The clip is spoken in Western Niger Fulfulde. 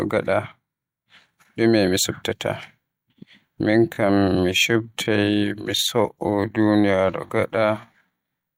gada dume mi subtata. Min kam mi chubtai mi so'ita duniyaaru ngada,